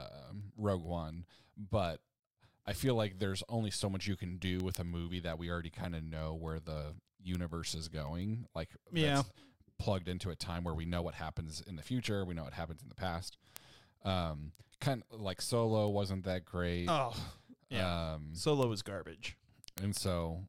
uh, Rogue One, but I feel like there's only so much you can do with a movie that we already kind of know where the universe is going. Like, yeah. plugged into a time where we know what happens in the future, we know what happens in the past um kind of like solo wasn't that great oh yeah. Um, Solo is garbage. And so,